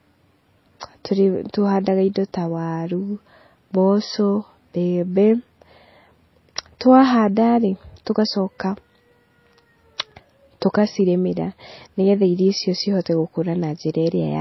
tũhandaga indo ta waru, mboco, mbembe. Twahanda-rĩ, tũgacoka tũgacirĩmĩra nĩgetha irio icio cihote gũkũra na njĩra ĩrĩa